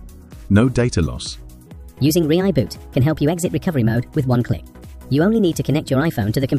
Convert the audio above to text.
No data loss. Using ReiBoot can help you exit recovery mode with one click. You only need to connect your iPhone to the